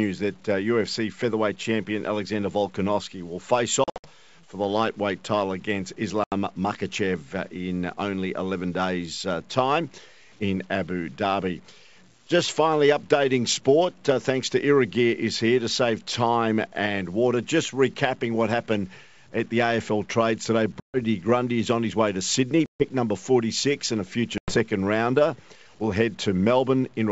news that uh, UFC featherweight champion Alexander Volkanovski will face off for the lightweight title against Islam Makhachev uh, in only 11 days' uh, time in Abu Dhabi. Just finally updating sport, uh, thanks to Irrigear is here to save time and water. Just recapping what happened – at the AFL trades today. Brodie Grundy is on his way to Sydney, pick number 46 and a future second rounder. Will head to Melbourne in